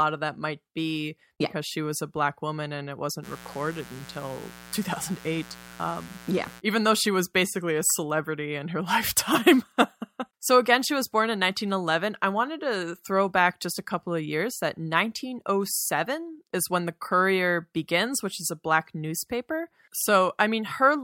lot of that might be yeah. because she was a black woman and it wasn't recorded until 2008. Um, yeah. Even though she was basically a celebrity in her lifetime. so, again, she was born in 1911. I wanted to throw back just a couple of years that 1907 is when the Courier begins, which is a black newspaper. So, I mean, her